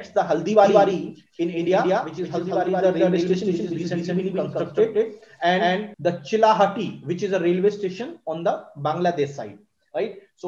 the Haldiwari in India, which is Haldibari is a railway station which is recently been constructed, and the Chilahati, which is a railway station on the Bangladesh side, right? So